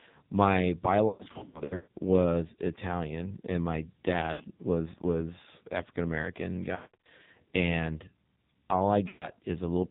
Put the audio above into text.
my biological mother was Italian and my dad was was African American guy, and all I got is a little